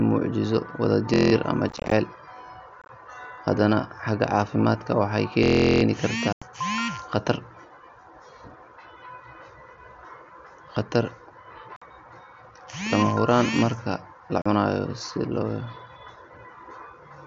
muujiso wadajir ama jacayl, haddana xagga caafimaadka waxay keeni kartaa khatar haddii aan si wacan loo maareyn. Nadaafadda waa lama huraan marka la cunayo si loo yareeyo